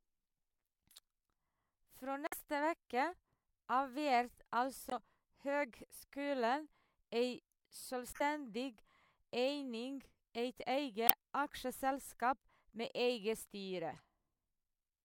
Frå neste veke av vert altså høgskulen ei sjølvstendig eining, eit eige aksjeselskap med eige styre.